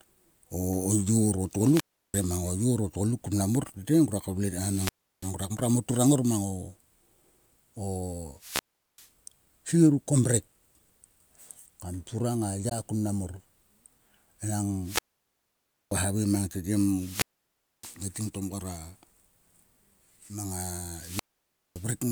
o yor. o mang o yor o tgoluk. tete ngruaka vle enang Ngruaka mo turang mo turang ngor mang o. o. sie ruk ko mrek. Kam turang a ya kun mnam mor. Nang havai mang tete ngaiting to mang a vrik